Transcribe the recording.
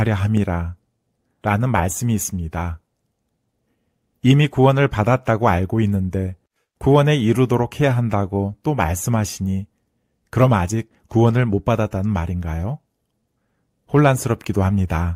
하려 함이라. 라는 말씀이 있습니다. 이미 구원을 받았다고 알고 있는데 구원에 이르도록 해야 한다고 또 말씀하시니 그럼 아직 구원을 못 받았다는 말인가요? 혼란스럽기도 합니다.